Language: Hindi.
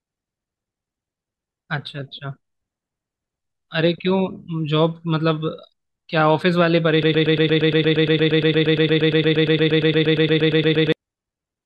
अच्छा अच्छा अरे क्यों जॉब मतलब क्या ऑफिस वाले परेशान